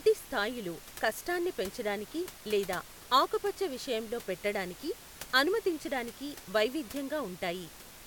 స్థాయిలు కష్టాన్ని పెంచడానికి లేదా ఆకుపచ్చ విషయంలో పెట్టడానికి అనుమతించడానికి వైవిధ్యంగా ఉంటాయి.